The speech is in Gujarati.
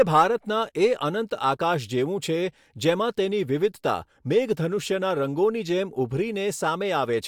ભારતના એ અનંત આકાશ જેવું છે, જેમાં તેની વિવિધતા મેઘધનુષ્યના રંગોની જેમ ઉભરીને સામે આવે